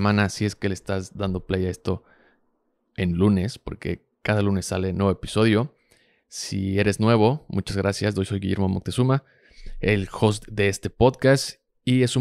semana si es que le estás dando play a esto en lunes, porque cada lunes sale nuevo episodio. Si eres nuevo, muchas gracias. Yo soy Guillermo Montezuma, el host de este podcast y es un